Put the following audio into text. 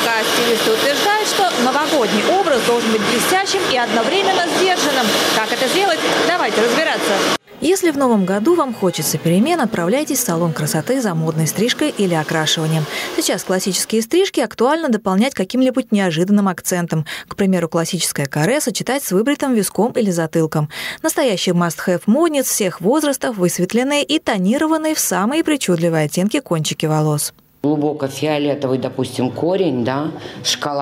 быка. Стилисты утверждают, что новогодний образ должен быть блестящим и одновременно сдержанным. Как это сделать? Давайте разбираться. Если в новом году вам хочется перемен, отправляйтесь в салон красоты за модной стрижкой или окрашиванием. Сейчас классические стрижки актуально дополнять каким-нибудь неожиданным акцентом. К примеру, классическое каре сочетать с выбритым виском или затылком. Настоящий must-have модниц всех возрастов, высветленные и тонированные в самые причудливые оттенки кончики волос глубоко-фиолетовый, допустим, корень, да,